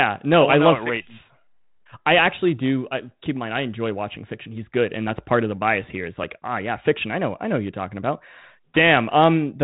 Yeah, no, I, love rates. I actually do. I, keep in mind, I enjoy watching fiction. He's good, and that's part of the bias here. Is like, ah, yeah, fiction. I know, I know you're talking about. Damn. Um, the